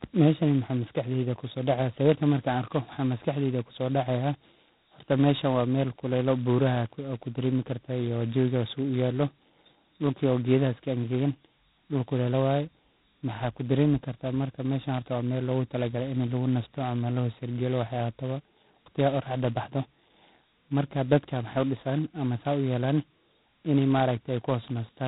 Meshani maxaa maskaxda kusodaca horta meshan waa meel kule dul kulela waye marka dadka maxee u disan in ee ku hos nistan